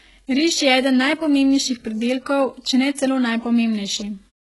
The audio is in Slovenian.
Riž je eden najpomembnejših pridelkov, če ne celo najpomembnejši.